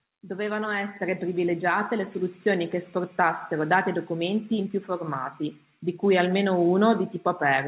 Dovevano essere privilegiate le soluzioni che esportassero dati e documenti in più formati, di cui almeno uno di tipo aperto.